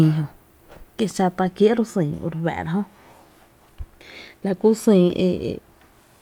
jö ekie’ xa tá kiéé’ ro’ sÿÿ re fáá’ra jö la kú sÿÿ